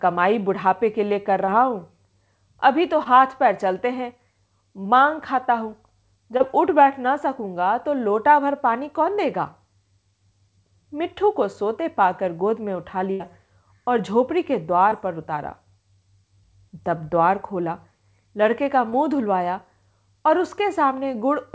कमाई बुढ़ापे के लिए कर रहा हूँ अभी तो हाथ पैर चलते हैं मांग खाता हूँ जब उठ बैठ ना सकूँगा तो लोटा भर पानी कौन देगा मिट्ठू को सोते पाकर गोद में उठा लिया और झोपड़ी के द्वार पर उतारा तब द्वार खोला लड़के का मुंह धुलवाया और उसके सामने गुड़